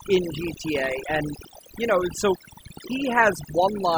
in GTA, and you know, so he has one